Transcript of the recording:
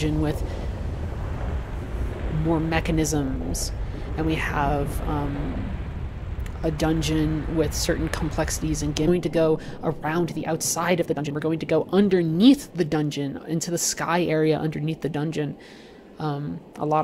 with more mechanisms, and we have um, a dungeon with certain complexities and gimmicks, going to go around the outside of the dungeon. We're going to go underneath the dungeon, into the sky area underneath the dungeon. Um, a lot